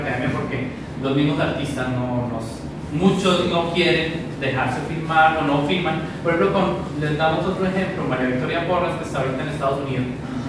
academia porque los mismos artistas no nos, muchos no quieren dejarse firmar o no firman por ejemplo les damos otro ejemplo María Victoria Porras que está ahorita en Estados Unidos